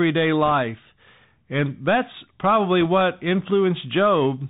everyday life. And that's probably what influenced Job